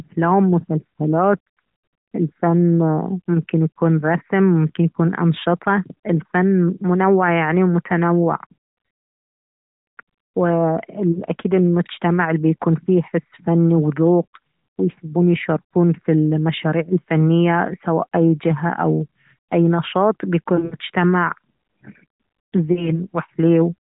افلام مسلسلات الفن ممكن يكون رسم ممكن يكون انشطة الفن منوع يعني ومتنوع و ايه اكيد المجتمع الي بيكون فيه حس فني وذوق ويحبون يشاركون في المشاريع الفنية سواء اي جهة او اي نشاط بيكون مجتمع زين وحليو